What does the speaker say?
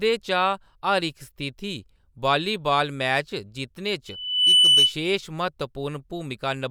चा हर इक स्थिति वॉलीबॉल मैच जित्तने च इक बशेश, म्हत्तवपूर्ण भूमका